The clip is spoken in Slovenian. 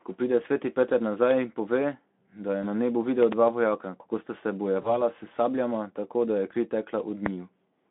Ko pride sveti Peter nazaj, pove, da je na nebu videl dva vojaka, kako sta se bojevala s sabljama, tako da je kri tekla od njiju.